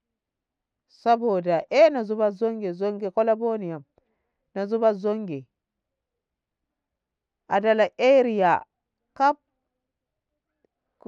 saboda ena zuba zonge zonge kolaboni yam na zuba zonge a dala eriya kaf